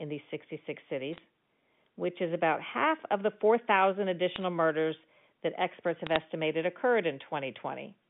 in these 66 cities, which is about half of the 4,000 additional murders that experts have estimated occurred in 2020.